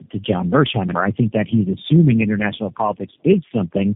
to John Mearsheimer. I think that he's assuming international politics is something